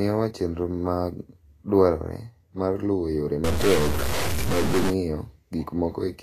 miyowa chenro ma dwarore mar luwo yore matek mag ng’iyo gik moko e